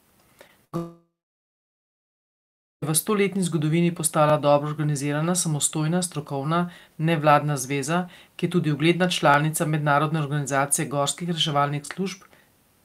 v stoletni zgodovini postala dobro organizirana, samostojna, strokovna, nevladna zveza, ki je tudi ugledna članica mednarodne organizacije gorskih reševalnih služb,